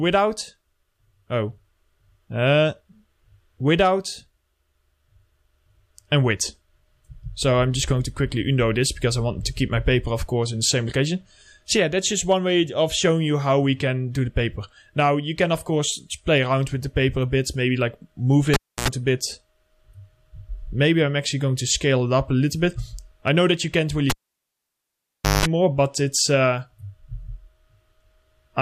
without, oh, uh, without, and with. So I'm just going to quickly undo this because I want to keep my paper, of course, in the same location. So yeah, that's just one way of showing you how we can do the paper. Now, you can, of course, play around with the paper a bit, maybe like move it a bit maybe I'm actually going to scale it up a little bit. I know that you can't really anymore, but it's... Uh,